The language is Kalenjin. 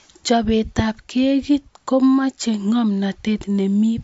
Chobetab keki komochei ngomnatet nemi